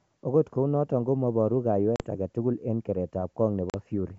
Agot kounoton komoboru kayweet agetugul en keretab kong nebo Fury.